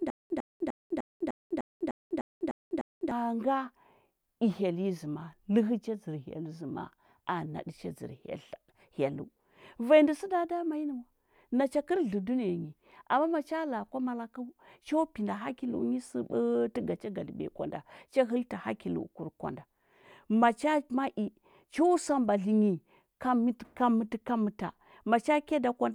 ama nga, i hyel zəma, ləhə cha dzər hyel zəma, aa naɗə cha dzər hyel tlakə hyelləu. Vanya ndə sə da damanyi nə wa, nacha kəl dlə dunəya nyi. Amma ma cha la a kwamalakəu, cho pinda hakilu nyi səɓətə ga cha gadləbiya kwa nda, cha həltə hakilukur kwa nda. Ma cha ma i, cho sa mbadlə nyi, kamətə kamətə kaməta. Ma cha kya da kwa nda